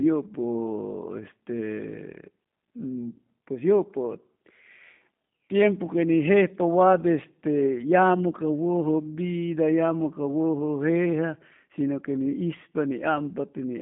yʉpʉ este pues yʉpʉ tiempu que ni jejpa wat este llamʉ ca wʉjʉ vida llamʉ ca wʉjʉ jeja shinʉ que ni ispa ni ampa te ni